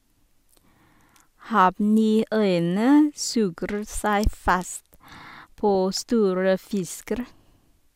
Hav-niøyene suger seg fast på store fisker.